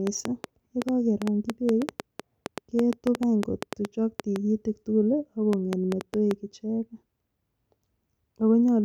missing. Yekokeronki beek kii ketup any kotuchok tikitik tukul lii ak konget metoek icheken. Ako nyolu